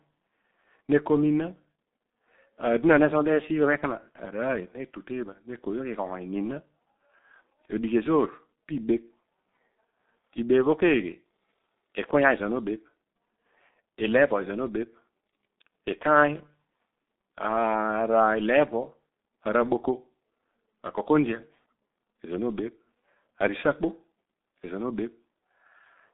neko mina, adon ezo bho nogdeghe suo bho ekana aroiy netu teebha nekoiyogh arinam na arina. Odighi ezor pibebh. ibebh õbhõ kegheiy? Ikuny a pezor no beh, ileebo ezor nobebh. ukaiy. ara ileebo, akokowdig, ara boko, ara isakpõ ezor no bebh.